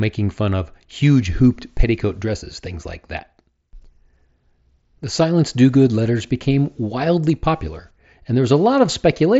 making fun of huge hooped petticoat dresses, things like that. The Silence Good letters became wildly popular, and there was a lot of speculation